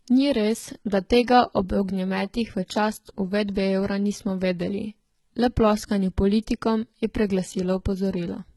Ni res, da tega ob ognjemetih v čast uvedbe evra nismo vedeli, le ploskanje politikom je preglasilo opozorila.